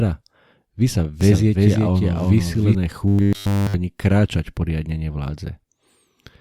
Vy sa veziete a ono vysilené chúďatko už ani kráčať poriadne nevládze.